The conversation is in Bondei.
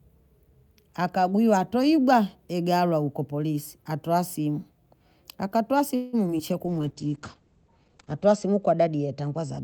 akagwiwa atoigwa egarwa huko polisi, atwoa simu, akatwoa simu mi shie kumwitika, atwoa simu kwa dadiye atangwa